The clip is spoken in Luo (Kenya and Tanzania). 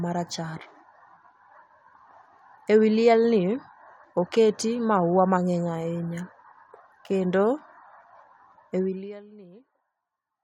marachar. Ewi liel ni oketi maua mang'eny ahinya kendo ewi liel ni